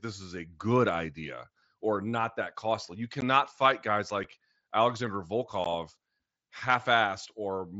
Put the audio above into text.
this is a good idea or not that costly? You cannot fight guys like Alexander Volkov half-assed or